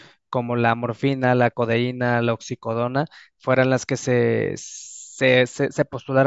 como la morfina, la codeína, la oxicodona, fueran las que se, se, se, se postularan